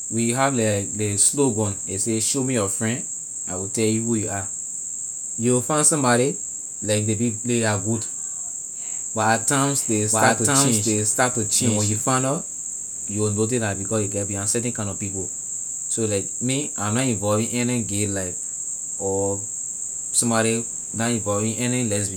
we have like ley slogan ley say show me your friend I will tell you who you are you will find somebody like ley be ley are good but at times ley start to change and when you find nor you will notice la because ley get behind certain kind na people so like me I na involve in any kind na gay life or somebody na involve in any lesbian